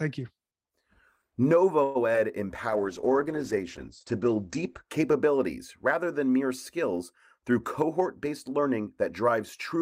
thank you NovoEd empowers organizations to build deep capabilities rather than mere skills through cohort-based learning that drives true